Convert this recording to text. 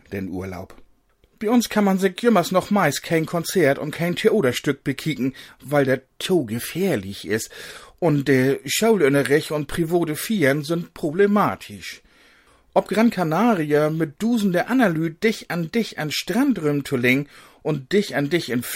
den Urlaub. Bei uns kann man sich jümmers noch meist kein Konzert und kein Theaterstück bekicken, weil der Tau gefährlich ist und der Schaulönerich und Privode Vieren sind problematisch. Ob Gran Canaria mit Dusen der Analyt dich an dich an Strandrüm zu legen und dich an dich in